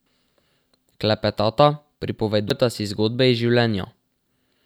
Klepetata, pripovedujeta si zgodbe iz življenja.